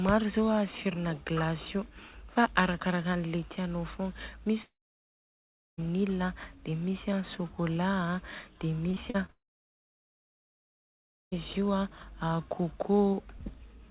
maro zô a tsirona glace io fa arakarakan'le tianô fogna, misy vanille an, de misy an chocolat an de misy a izy Io côcô.